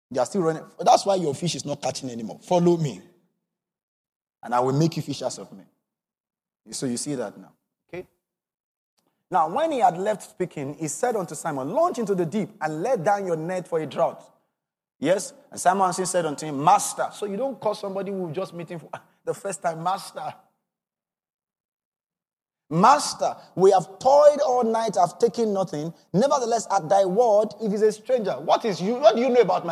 You are still running. That's why your fish is not catching anymore. Follow me, and I will make you fishers of men. So you see that now. Okay. Now, when he had left speaking, he said unto Simon, Launch into the deep and let down your net for a drought. Yes. And Simon said unto him, Master. So you don't call somebody who just meeting for the first time, Master. Master, we have toiled all night, have taken nothing. Nevertheless, at thy word, if he's a stranger. What is you? What do you know about my